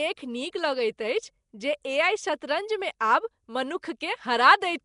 देखि नीक लगैत अछि जे ए.आइ. शतरञ्जमे आब मनुक्खकेँ हरा दैत